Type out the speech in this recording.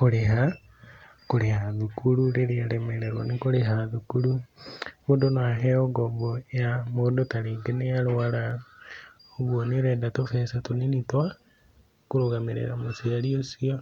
kũrĩha, kũrĩha thukuru rĩrĩa aremererwo nĩ kũrĩha thukuru, mũndũ no aheo ngombo ya mũndũ ta rĩngĩ nĩ arwara ũguo nĩ ũrenda tũbeca tũnini twa kũrũgamĩrĩra mũciari ũcio